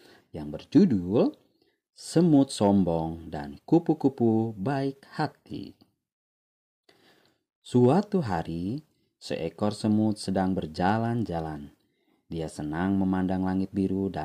yang berjudul Semut Sombong dan Kupu-kupu Baik Hati. Suatu hari, seekor semut sedang berjalan-jalan. Dia senang memandang langit biru dan